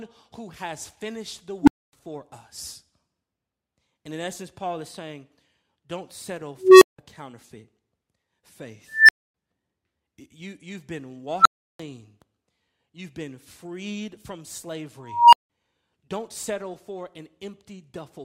who has finished the for us. And in essence, Paul is saying, don't settle a counterfeit faith. You, you've been washed clean. You've been freed from slavery. Don't settle for an empty duffel